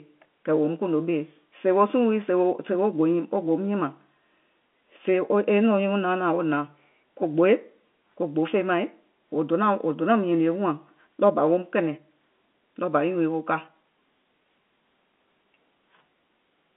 kɛ̀ wòum kùùnò ɓèèe. Sèè wo suùŋ wii sèè sèè sèè wo gòum nyìmàŋ, sèè e nɔ̀ŋ wo nyuùŋ naanààŋ wo hnàŋ ko gbooì, ko gboo fèemàiŋ, wò do nàŋ wò do nàum nyìnìè wɔ̀àŋ, ɔ̀ɔ̀ woum kɛ̀nɛ̀ŋ, ɗɔɔ bà nyùùŋ wii wo ka.